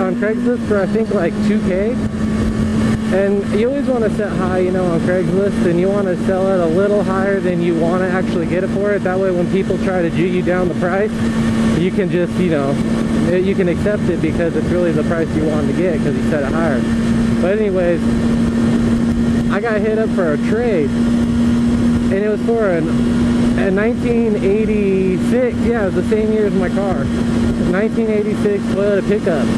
Craigslist for I think like 2k and you always want to set high, you know, on Craigslist, and you want to sell it a little higher than you want to actually get it for it. That way, when people try to jute you down the price, you can just, you know, eh, you can accept it because it's really the price you wanted to get because you set it higher. But anyways, I got hit up for a trade, and it was for an in uh, 1986, yeah, it was the same year as my car. 1986 Toyota pickup.